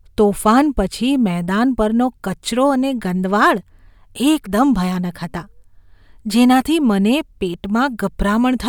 તોફાન પછી મેદાન પરનો કચરો અને ગંદવાડ એકદમ ભયાનક હતાં, જેનાથી મને પેટમાં ગભરામણ